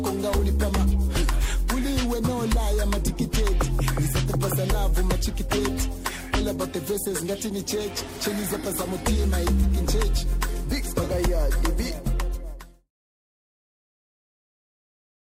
konga ulipama no lie nolaya matikiti ubasana vuma chikiteti All about the verses ngathi ni za mutima itiki nchechi Big bagaya dibi Big bagaya dibi Big